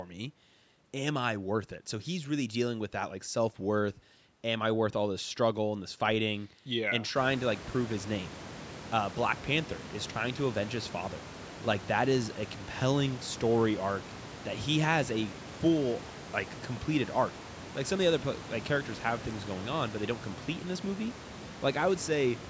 me am I worth it? So he's really dealing with that like self worth. Am I worth all this struggle and this fighting? Yeah. And trying to like prove his name. Uh, Black Panther is trying to avenge his father. Like that is a compelling story arc that he has a full like completed arc. Like some of the other like characters have things going on, but they don't complete in this movie. Like I would say